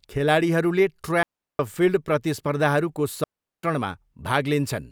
खेलाडीहरूले ट्र्याक र फिल्ड प्रतिस्पर्धाहरूको सम्मिश्रणमा भाग लिन्छन्।